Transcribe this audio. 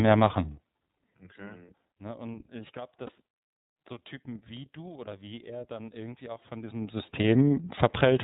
mehr machen. Okay. Mhm. Ne, und ich glaube, dass so Typen wie du oder wie er dann irgendwie auch von diesem System verprellt